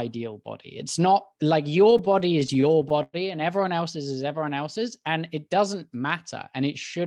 ideal body. It's not like your body is your body and everyone else's is everyone else's. And it doesn't matter and it